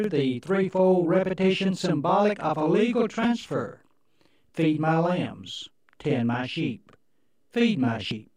the threefold repetition symbolic of a legal transfer Feed my lambs, tend my sheep, feed my sheep.